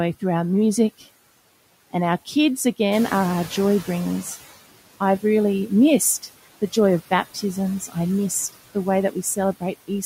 through our music, and our kids again are our joy bringers. I've really missed the joy of baptisms. I missed the way that we celebrate Easter